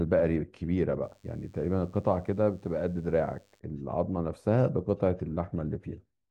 البقري الكبيره بقى يعني تقريبا القطعه كده بتبقى قد دراعك العظمه نفسها بقطعه اللحمه اللي فيها